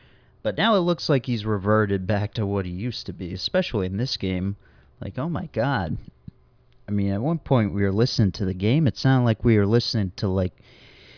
but now it looks like he's reverted back to what he used to be, especially in this game. Like, oh my god. I mean, at one point we were listening to the game. It sounded like we were listening to like